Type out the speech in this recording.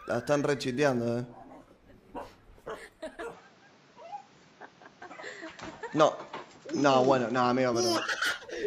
La están rechiteando, eh. No. No, bueno, no, amigo, perdón.